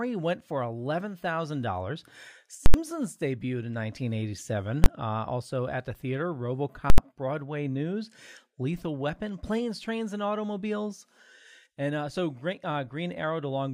went for $11,000. Simpsons debuted in 1987. Uh, also at the theater, Robocop, Broadcast News, Lethal Weapon, Planes, Trains, and Automobiles. And uh, so Green, uh, Green Arrow to